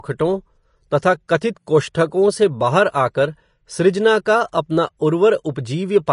चौखटों, तथा कथित कोष्ठकों से बाहर आकर, सृजना का अपना उर्वर उपजीव्य